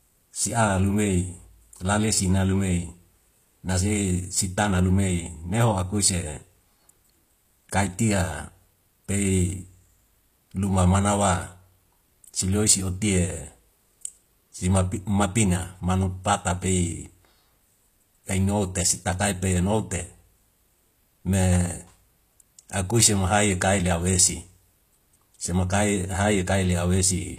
si'a lumei lalesi nalu nasi sitana liumei neo akuise kaitia pe luma manawa siloi si hoti si mapinga manu pata pei ei note si takapai pe inote me akui se mo hai kaila wesi, se mo kai hai kaila wesi